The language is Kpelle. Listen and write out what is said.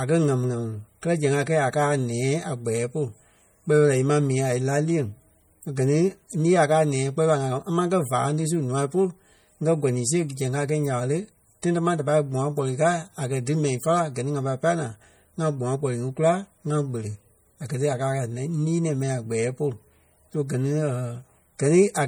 kɛ ŋamu-ŋamu kɛlɛ zɛŋ a kɛi a kàa a nɛ̃ɛ a kpɛɛ polu. Kpɛɛ fêi la ímáŋ mii a ǹá lîyeŋ, gɛ ni ńii a káa a nɛ̃ɛ kpɛɛ fêi la ŋá ma kɛ́ váaŋ ti su nûa polu ŋ́gɛ gɔni siɣe zɛŋ a kɛi nya ɓa lé, tãi támaa da pai gbuâ kpɔlu kâai a kɛ̀ dí mɛi fála gɛ ni ŋa pai pâi naa ŋa gbuâ kpɔlu ŋí kula ŋa kpele. A kɛ̀ ti a kàa nɛŋ- ńii-nɛ̃ɛ mɛni a kpɛɛ polu. So gɛ ni. Gɛ ni a